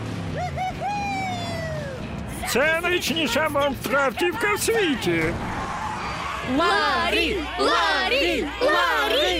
Це найвеличніша монстратівка в світі. Ларі! Ларі! Ларі!